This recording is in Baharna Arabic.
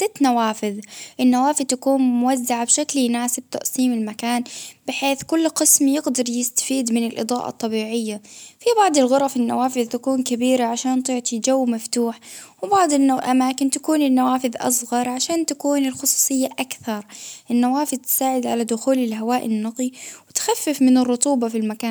ست نوافذ، النوافذ تكون موزعة بشكل يناسب تقسيم المكان، بحيث كل قسم يقدر يستفيد من الإضاءة الطبيعية، في بعض الغرف النوافذ تكون كبيرة عشان تعطي جو مفتوح، وبعض أماكن تكون النوافذ أصغر عشان تكون الخصوصية أكثر، النوافذ بتساعد على دخول الهواء النقي، وتخفف من الرطوبة في المكان.